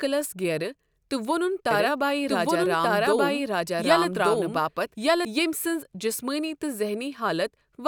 قٕعلس گیرٕ تہٕ وونُن تارابھائی راجا رام دوم ییلہٕ تر٘اونہٕ باپت ، ییمۍ سٕنٛز جسمٲنی تہٕ ذہنی حالت